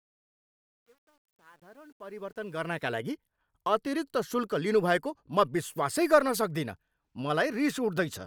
तपाईँले एउटा साधारण परिवर्तन गर्नाका लागि अतिरिक्त शुल्क लिनुभएको म विश्वासै गर्न सक्दिनँ। मलाई रिस उठ्दैछ।